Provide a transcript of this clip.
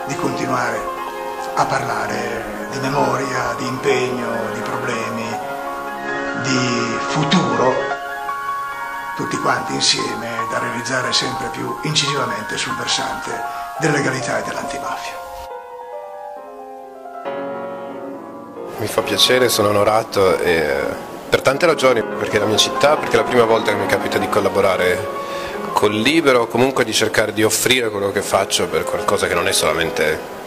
di continuare a parlare di memoria, di impegno, di problemi, di futuro, tutti quanti insieme da realizzare sempre più incisivamente sul versante della legalità e dell'antimafia. Mi fa piacere, sono onorato e eh, per tante ragioni, perché è la mia città, perché è la prima volta che mi capita di collaborare ecco, libero comunque di cercare di offrire quello che faccio per qualcosa che non è solamente